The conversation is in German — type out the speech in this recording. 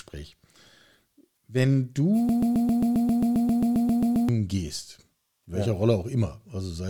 Gespräch. Wenn du Unternehmen gehst, welcher ja. Rolle auch immer, also sei